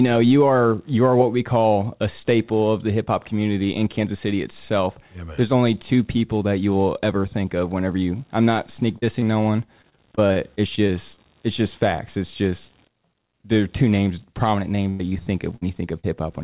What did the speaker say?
know, you are you are what we call a staple of the hip hop community in Kansas City itself. Yeah, There's only two people that you will ever think of whenever you. I'm not sneak dissing no one, but it's just it's just facts. It's just there are two names, prominent names that you think of when you think of hip hop when